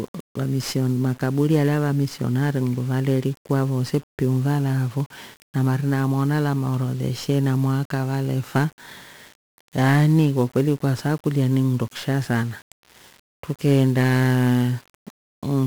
vamision- makaburi alaya vamisionari nndu vale rikwa voose piu valaafo na marina amwao nala maaorodheshe na mwaaka valefa yaani kwakweli kwa saakulya ni nndo kisha sana trukeendaaa